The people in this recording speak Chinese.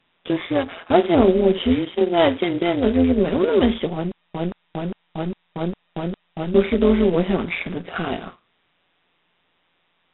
就是，而且我其实现在渐渐的，就是没有那么喜欢不是都是我想吃的菜啊。